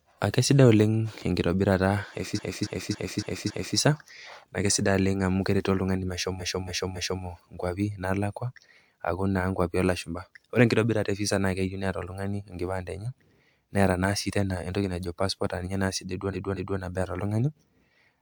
Akesidai oleng enkitobirata e visa ekesidai oleng amu keret oltung'ani meshomo nkuapi naalakwa, aaku naa nkwapi olashumba. Ore enkitobirata e visa neyeu neata oltung'ani enkipande enye, neata sii passport aa ninye naa duo sidai teneata oltung'ani